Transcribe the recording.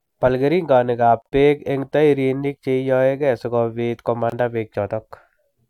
Baal keringonikap beek eng' tairinik cheiyoioge sikobit komanda beek chotok